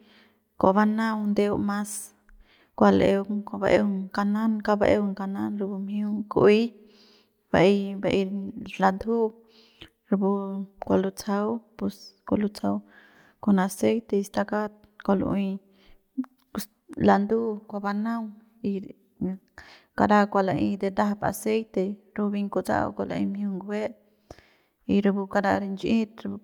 kua banaung ndeu mas kua l'eung kua ba'eung kanan kauk ba'eung kanan rapu mjiung ku'uey ba'ey ba'ey lantju rapu kua lutsajau pus kua lutsajau con aceite y stakat kua lu'uey es landu kua banaung y y kara kua la'ey de ndajap aceite rapu bien kutsa'au kua la'ey mjiung ngujue y rapu kara rinchit rapu